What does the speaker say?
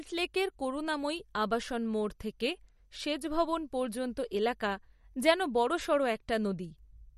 সল্টলেকের করুণাময়ী, আবাসন মোড় থেকে সেচভবন পর্যন্ত এলাকা, যেন বড়সড় একটা নদী